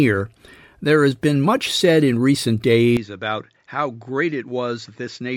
here, there has been much said in recent days about how great it was that this